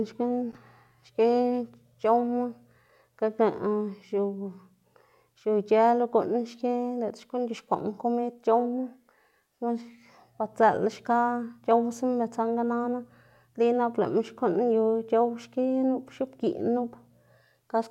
xkuꞌn xki c̲h̲owma xiuw xiu ic̲h̲ë lo guꞌn xki diꞌltsa xkuꞌn c̲h̲ixkwaꞌma komid c̲h̲owma, badzela xka c̲h̲owsama ber saꞌnga nana nli nap lëꞌma xkuꞌn yu c̲h̲ow xki nup x̱oꞌbgiꞌn nup, kaska